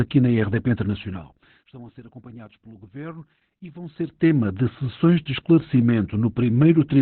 aqui na RDP Internacional. Estão a ser acompanhados pelo Governo e vão ser tema de sessões de esclarecimento no primeiro